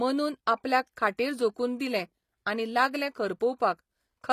मनून आपल्याक खाटीर झोकून दिलें आनी लागलें खरपुवपाक,